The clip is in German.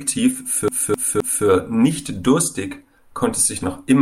Adjektiv für nicht-durstig konnte sich noch immer